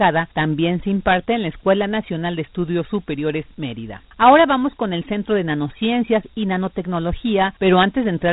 Aplicada también se imparte en la Escuela Nacional de Estudios Superiores Mérida. Ahora vamos con el Centro de Nanociencias y Nanotecnología, pero antes de entrar